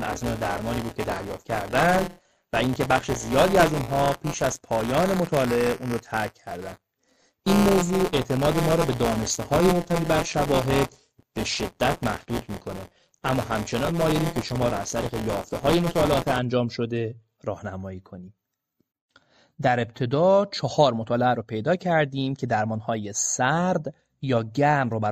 از نوع درمانی بود که دریافت کردند و اینکه بخش زیادی از اونها پیش از پایان مطالعه اون رو ترک کردند. این موضوع اعتماد ما را به دانسته های مبتنی بر شواهد به شدت محدود میکنه اما همچنان مایلیم که شما را از طریق یافته های مطالعات انجام شده راهنمایی کنیم در ابتدا چهار مطالعه رو پیدا کردیم که درمان های سرد یا گرم رو